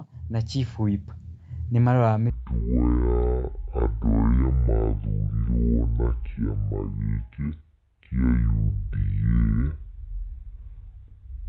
na Chief whip nĩ maroraga mĩtugo ya andũ arĩa mathurirwo na kĩama gĩkĩ kĩa UDA.